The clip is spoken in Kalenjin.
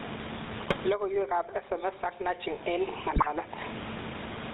Logoiwekab SMS ak 'nudging' eng ngalalet